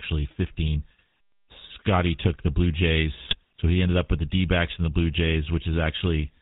actually 15. Scotty took the Blue Jays, so he ended up with the D backs and the Blue Jays, which is actually,